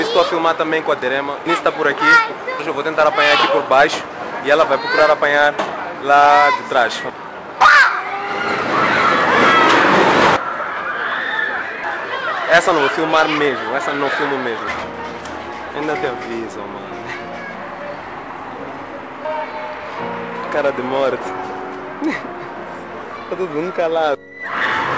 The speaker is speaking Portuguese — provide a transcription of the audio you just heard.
isso estou a filmar também com a Derema. Nisso está por aqui. Hoje eu vou tentar apanhar aqui por baixo e ela vai procurar apanhar lá de trás. Essa não vou filmar mesmo, essa não filmo mesmo. Ainda te aviso, mano. cara de morte. tá todo mundo calado.